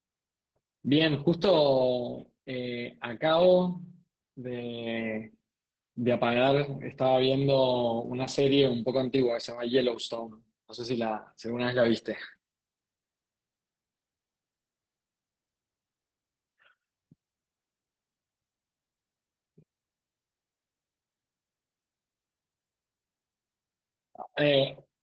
Bien, justo eh, acabo de, de apagar, estaba viendo una serie un poco antigua que se llama Yellowstone. No sé si, la, si alguna vez la viste. Eh,